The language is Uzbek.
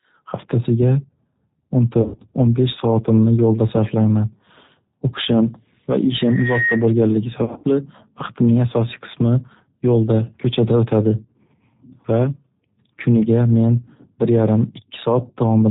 Haftasiga o'n to'rt, o'n besh soatimni yo'lda sarflayman, o'qishim va ishim uzoqda bo'lganligi sababli vaqtimning asosiy qismi yo'lda, ko'chada o'tadi va kuniga men bir yarim, ikki soat davomida